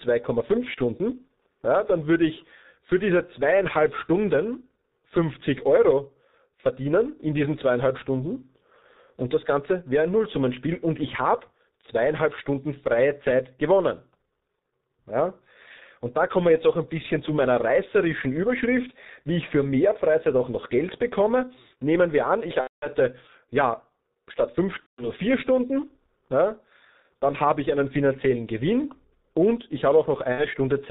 2,5 Stunden. Ja, dann würde ich für diese zweieinhalb Stunden 50 Euro verdienen in diesen zweieinhalb Stunden und das Ganze wäre ein Nullsummenspiel und ich habe zweieinhalb Stunden freie Zeit gewonnen. Ja? Und da kommen wir jetzt auch ein bisschen zu meiner reißerischen Überschrift, wie ich für mehr Freizeit auch noch Geld bekomme. Nehmen wir an, ich arbeite ja statt fünf vier Stunden, ja? dann habe ich einen finanziellen Gewinn und ich habe auch noch eine Stunde